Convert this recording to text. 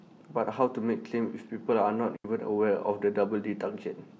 but how to make claim if people are not even aware of the double deduction